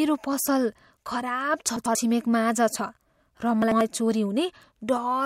मेरो पसल खराब छरछिमेकमाझ छ र मलाई चोरी हुने डर